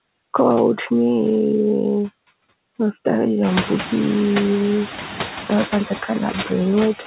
Kô raha ohatra hoe fitahirizam-boky ara-panjakan̈a àby ren̈y ôhatra,